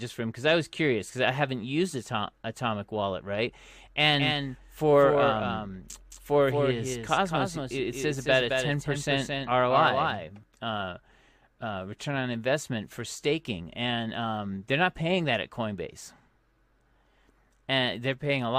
just for him because I was curious because I haven't used Atom- Atomic Wallet, right? And for um, for his Cosmos, it says about a ten percent ROI. Uh, uh, return on investment for staking, and um, they're not paying that at Coinbase and they're paying a